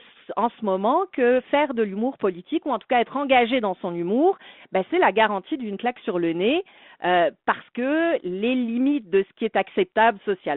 en ce moment que faire de l'humour politique, ou en tout cas être engagé dans son humour, ben, c'est la garantie d'une claque sur le nez, euh, parce que les limites de ce qui est acceptable socialement,